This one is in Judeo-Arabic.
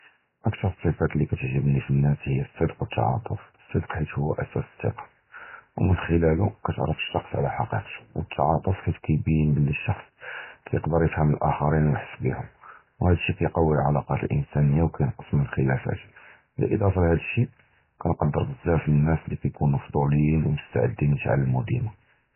אַכְּתַר אֶל-סִפַאת לִיִּי כִּתְעַגְּבּוּ לִי הַנָּאס הִיּוּ אֶל-סִדְק וְהַתַּעְטּוּף, אֶל-סִדְק כִּיּוּ הוּוּ אַסָּאס אֶל-תִּקָּה, וּמִנְּחוּ לִי כִּתְעַרֵף אֶל-שִי וַחְד עַל חַקִּיקְתוֹ, וְהַתַּעְטּוּף כִּיּוּ כִּיּוֹבִּין בְּלִי אִנָּהּ אֶל-שִי וַחְד יִכַּדַּר יְפַהְם אֶת הַאַחְרִין וְיַחְסּוּ בְּהּוּם, וְהַדָּא כִּיַּקְוִי אֶל-עֲלָאקָּאת הָאִנְסָאנִיָּה וְכִיַּנְקַּס מִן אֶל-כְּלָאפָּאת, וּבְּהַתּוֹסֵפֶת לַדָּא כִּנְקַדַּר בְּזַבַּא נָּאס לִי כִּתְקוּנוּ פֻצּוּלִיִּין וְמֻסְתַעְדִּין נִתְעַלְּמוּ דִּימָא.